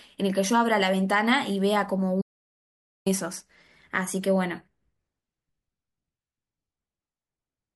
en el que yo abra la ventana y vea como un esos. Así que bueno.